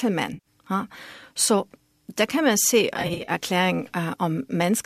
til mænd. Ja? Så der kan man se i erklæring uh, om